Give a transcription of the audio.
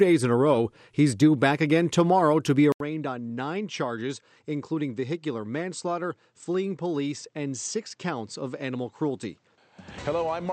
days in a row. He's due back again tomorrow to be arraigned on nine charges, including vehicular manslaughter, fleeing police, and six counts of animal cruelty. Hello, I'm